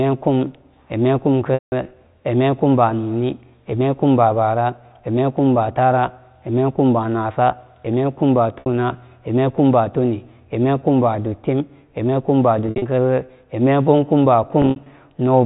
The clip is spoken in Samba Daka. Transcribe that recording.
kum ime kum kerere ime kumba nóóni ime kumba báára ime kumba táára ime kumba náása ime kumba tuna ime kumba tunnin ime kumba tunnin ime kumba duttim ime duttin kerere ime kum báá kum nóó